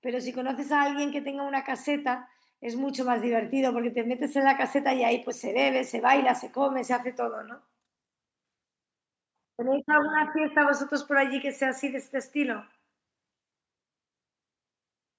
Pero si conoces a alguien que tenga una caseta, es mucho más divertido porque te metes en la caseta y ahí pues se bebe, se baila, se come, se hace todo, ¿no? ¿Tenéis alguna fiesta vosotros por allí que sea así de este estilo?